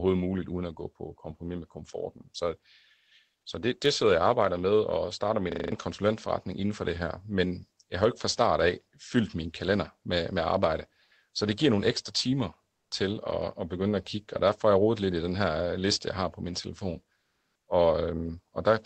overhovedet muligt, uden at gå på kompromis med komforten. Så, så det, det sidder jeg og arbejder med, og starter min konsulentforretning inden for det her, men jeg har jo ikke fra start af fyldt min kalender med, med arbejde, så det giver nogle ekstra timer, til at, at begynde at kigge, og der får jeg rodet lidt i den her liste, jeg har på min telefon. Og, øhm, og der